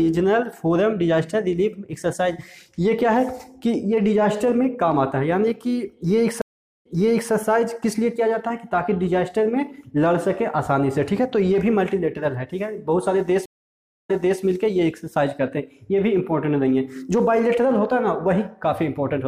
regional forum disaster relief exercise ये क्या है कि ये डिजास्टर में काम आता है यानी कि ये एक्सरसाइज किस लिए किया जाता है कि ताकि डिजास्टर में लड़ सके आसानी से ठीक है तो ये भी मल्टीलेटरल है ठीक है बहुत सारे देश मिलकर ये एक्सरसाइज करते हैं ये भी इंपॉर्टेंट नहीं है जो बायोलेटरल होता है ना वही काफ़ी इंपॉर्टेंट